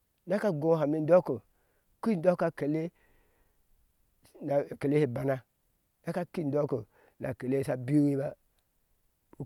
neke gɔɔ ham ni ndɔko kui ndɔko na kele sha biwiba